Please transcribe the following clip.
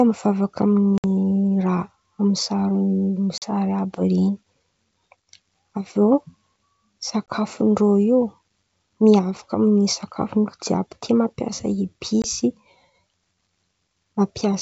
mivavaka amy raha amy sary sary àby ren̈y, avy eo sakafo ndreo io miavaka amy sakafon'olo jìàby, tia mampiasa episy, mampiasa